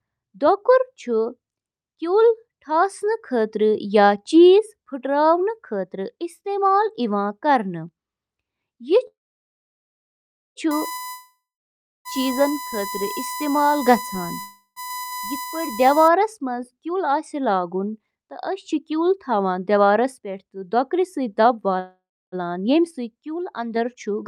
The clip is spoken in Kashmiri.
تہٕ سخت فرشو پیٹھ گندگی تہٕ باقی ملبہٕ ہٹاونہٕ خاطرٕ سکشن تہٕ اکثر تحریک ہنٛد استعمال چُھ کران۔ ویکیوم کلینر، یِم گَرَن سۭتۍ سۭتۍ تجٲرتی